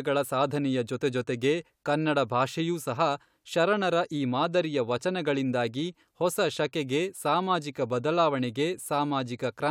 ಸಾಧನೆಯ ಜೊತೆಜೊತೆಗೇ ಕನ್ನಡ ಭಾಷೆಯೂ ಸಹ ಶರಣರ ಈ ಮಾದರಿಯ ವಚನಗಳಿಂದಾಗಿ ಹೊಸ ಶಕೆಗೆ ಸಾಮಾಜಿಕ ಬದಲಾವಣೆಗೆ ಸಾಮಾಜಿಕ